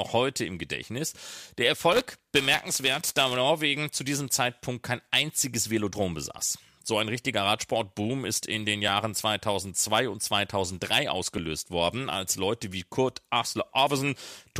noch heute im Gedächtnis. Der Erfolg bemerkenswert, da Norwegen zu diesem Zeitpunkt kein einziges Velodrom besaß. So ein richtiger Radsportboom ist in den Jahren 2002 und 2003 ausgelöst worden, als Leute wie Kurt Asle Arvesen,